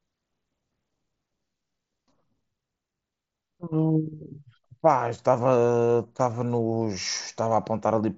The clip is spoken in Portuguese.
Hum, Pá, estava, estava nos, estava a apontar ali